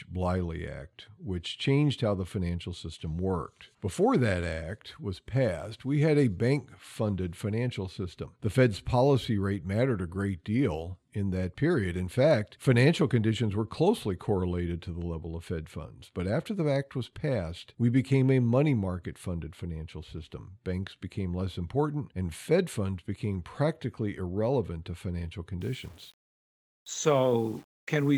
Bliley Act, which changed how the financial system worked. Before that act was passed, we had a bank funded financial system. The Fed's policy rate mattered a great deal, in that period. In fact, financial conditions were closely correlated to the level of Fed funds. But after the act was passed, we became a money market funded financial system. Banks became less important, and Fed funds became practically irrelevant to financial conditions. So, can we